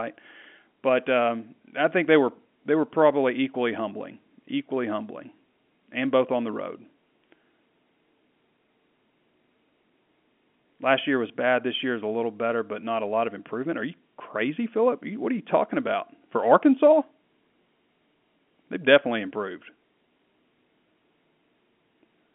right? But um, I think they were they were probably equally humbling, equally humbling, and both on the road. Last year was bad. This year is a little better, but not a lot of improvement. Are you crazy, Philip? What are you talking about? For Arkansas? They've definitely improved.